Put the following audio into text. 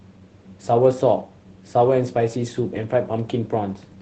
soursop sour and Spicy Soup and Fried Pumpkin Prawns